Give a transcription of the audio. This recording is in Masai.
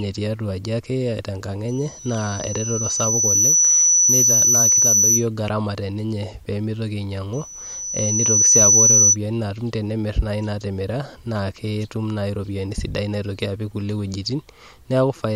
tiatua aji enye naa eretoto sapuk oleng naa keitagol naa keitadoyio garama teninye peemeitoki ainyiang'u neitoki sii aku ore iropiyiani naamir naa ketum naaji iropiyiani sidain naapiki kulie wuejitin